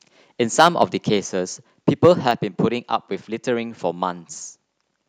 in some of the cases people have been putting up with littering for months